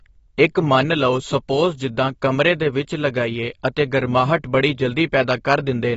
ਇੱਕ ਮੰਨ ਲਉ ਸਪੋਜ਼ ਜਿੱਦਾਂ ਕਮਰੇ ਦੇ ਵਿੱਚ ਲਗਾਈਏ ਅਤੇ ਗਰਮਾਹਟ ਬੜੀ ਜਲਦੀ ਪੈਦਾ ਕਰ ਦਿੰਦੇ